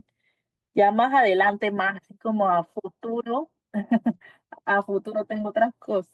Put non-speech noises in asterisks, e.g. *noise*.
Ya más adelante, más así como a futuro, *laughs* a futuro tengo otras